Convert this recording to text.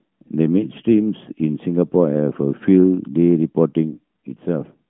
they mainstreams in Singapore have a few day reporting itself